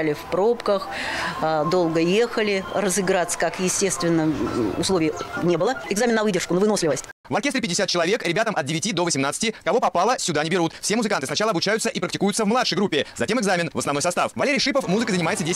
в пробках, а, долго ехали. Разыграться, как естественно, условий не было. Экзамен на выдержку, на выносливость. В оркестре 50 человек, ребятам от 9 до 18. Кого попало, сюда не берут. Все музыканты сначала обучаются и практикуются в младшей группе. Затем экзамен в основной состав. Валерий Шипов музыкой занимается 10